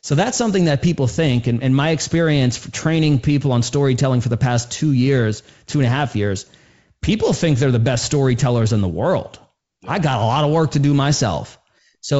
So that's something that people think. And, and my experience for training people on storytelling for the past two years, two and a half years, people think they're the best storytellers in the world. I got a lot of work to do myself.